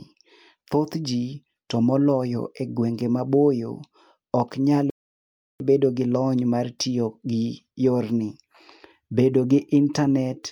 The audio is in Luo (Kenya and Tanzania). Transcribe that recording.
thothji tomoloyo egwenge maboyo ok nyal bedo gilony mar tiyo gi yorni. Bedo gi intanet